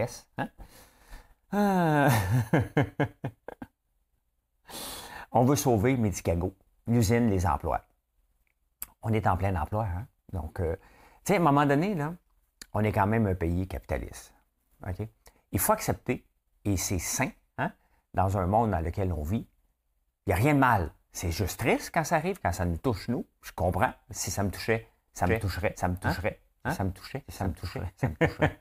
S. Hein? Ah! on veut sauver Medicago, l'usine, les emplois. On est en plein emploi. Hein? Donc, euh, tu sais, à un moment donné, là, on est quand même un pays capitaliste. ok. Il faut accepter, et c'est sain, hein? dans un monde dans lequel on vit, il n'y a rien de mal. C'est juste triste quand ça arrive, quand ça nous touche, nous. Je comprends. Si ça me touchait, ça me toucherait. Hein? Si ça me touchait, ça me toucherait.